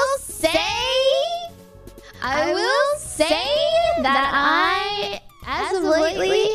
say I will say that I as of lately